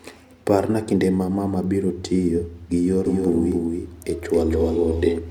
Parna kinde ma mama biro tiyo gi yor mbui e chwalo ote.